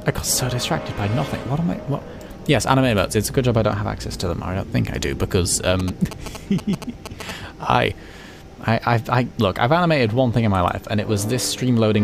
I got so distracted by nothing. What am I... What? Yes, anime emotes. It's a good job I don't have access to them. I don't think I do because... Um, I... I, I, I, look, I've animated one thing in my life, and it was this stream loading